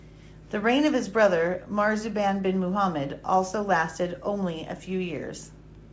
The reign of his brother, Marzuban bin Muhammad, also lasted only a few years.